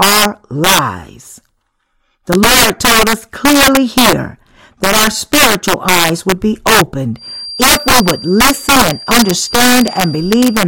are lies. The Lord told us clearly here that our spiritual eyes would be opened if we would listen and understand and believe in